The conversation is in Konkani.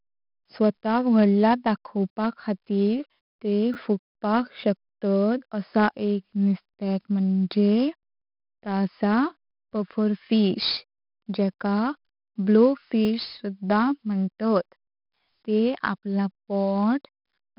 स्वातक दाखोवपाखातीर तेह फुगपाक शकतात आसा एक निस्त्याक म्हणजे त आसा पफरफिश जेका बोलवफिश सुद्धा म्हांतात। तेह आपला पोट